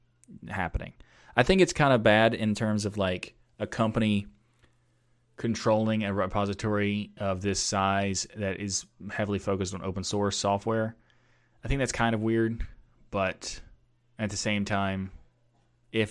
happening. I think it's kind of bad in terms of like a company controlling a repository of this size that is heavily focused on open source software. I think that's kind of weird, but at the same time, if